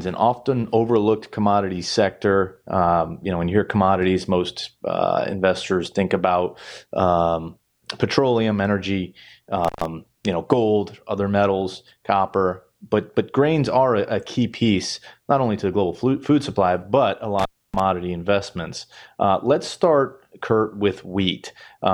an often overlooked commodity sector. Um, you know, when you hear commodities, most uh, investors think about um, petroleum, energy, um, you know, gold, other metals, copper. But but grains are a, a key piece not only to the global food supply, but a lot commodity investments. Uh, let's start Kurt with wheat.